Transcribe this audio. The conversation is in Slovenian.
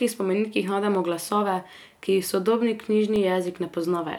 spomenikih najdemo glasove, ki jih sodobni knjižni jezik ne pozna